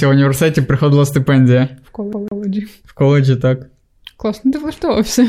в університеті, приходила стипендія. В коледжі. В коледжі, так. Класно, ти влаштувався.